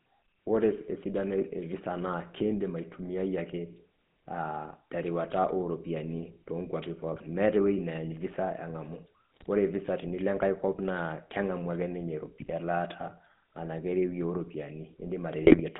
Wore esidano e visa naa kiidim aitumiyiai ake aa terewata ooropiyiani toonkuapi pookin. Meeta ewoji neany visa engamu. Wore visa tenilo ai kop naa kengamu ake ninye iropiya elaata enake woji ooropiyiani. Iindim aterewie